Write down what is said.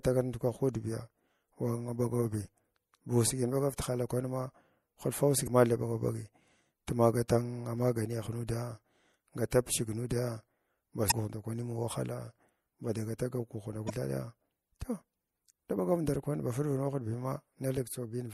thagar ndukwahi ku nud biya un bag vabi ba ussiga bagar tihala kwan ma hulfuga ussigi mathai ɓagav ɓagi tuma galan n maganiyah nuudaa gata pishg nuddaa basugwa ghwuh ndakwani mung wahala ba ga gatz dugh ndakwani thaɗa toh, da ɓagar ndar kwani ba firvid mahwɗa bima mathnik thni